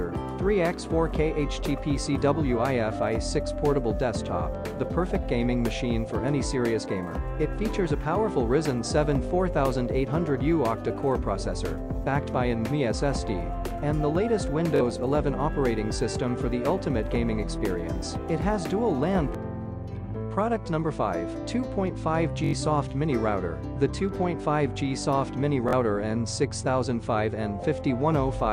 3x 4K HTPC WIF 6 Portable Desktop, the perfect gaming machine for any serious gamer. It features a powerful Ryzen 7 4800U octa-core processor, backed by an MI SSD, and the latest Windows 11 operating system for the ultimate gaming experience. It has dual LAN Product number 5, 2.5G Soft Mini Router. The 2.5G Soft Mini Router N6005N5105